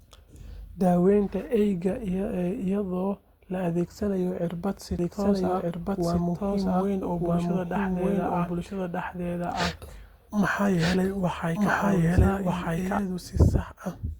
Daawaynta eeyaha iyadoo la adeegsanayo cirbad si toos ah waa muhiimad weyn oo bulshada dhexdeeda ah maxaa yeelay waxay ka caawisaa in eeyaha si sax ah